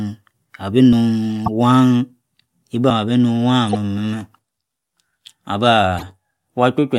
abi naan waanh. ibi ah- meh abi nuun waah ah- moh- meh. abaaah, kwuan chwo-